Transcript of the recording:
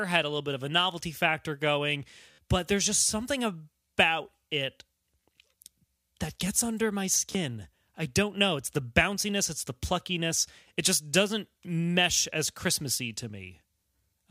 had a little bit of a novelty factor going, but there's just something about it that gets under my skin. I don't know. It's the bounciness, it's the pluckiness. It just doesn't mesh as Christmassy to me.